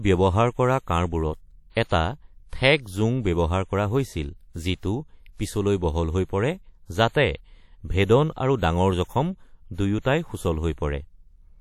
ব্যৱহাৰ কৰা কাঁড়বোৰত এটা ঠেক জোং ব্যৱহাৰ কৰা হৈছিল যিটো পিছলৈ বহল হৈ পৰে, যাতে ভেদন আৰু ডাঙৰ জখম দুয়োটাই সুচল হৈ পৰে।